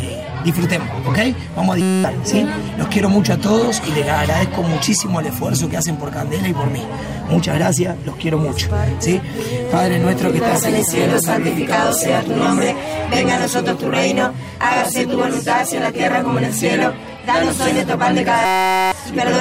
disfrutemos, ¿ok? Vamos a disfrutar, ¿sí? Los quiero mucho a todos y les agradezco muchísimo el esfuerzo que hacen por Candela y por mí. Muchas gracias, los quiero mucho, ¿sí? Padre nuestro que estás en el cielo, santificado sea tu nombre, venga a nosotros tu reino, hágase tu voluntad en la tierra como en el cielo. Danos hoy nuestro pan de cada perdona